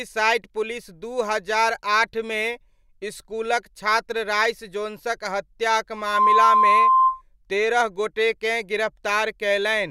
Merseyside police दू हजार आठमे इसकुलक छात्र राइस जोन्सक हत्याक मामिलामे तेरह गोटेकेँ गिरफ्तार कयलनि।